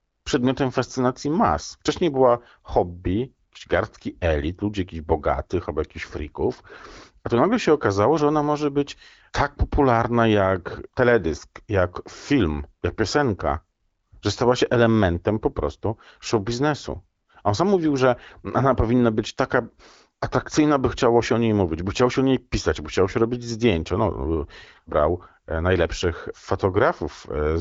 przedmiotem fascynacji mas. Wcześniej była hobby, jakieś garstki elit, ludzi jakichś bogatych albo jakichś frików, a tu nagle się okazało, że ona może być tak popularna jak teledysk, jak film, jak piosenka, że stała się elementem po prostu show biznesu. On sam mówił, że ona powinna być taka atrakcyjna, by chciało się o niej mówić, by chciało się o niej pisać, by chciało się robić zdjęcia. No, brał e, najlepszych fotografów e,